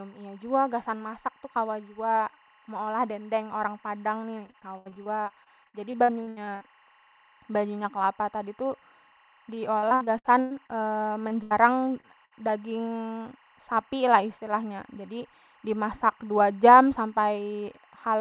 iya jua gasan masak tu kawa jua meolah dendeng orang padang ni kawa jua jadi banyu nya- banyu nya kelapa tadi tu diolah gasan menjarang daging sapi istilahnya dimasak dua jam sampai